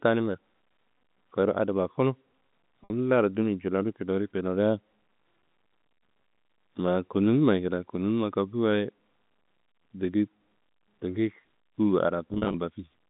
tanimia, kuru adi bafunu ngillaro dunum culoru culoru culoria ma konnunummayi kida konnunumma kafuwayi degig degig uwu arakumia bafi.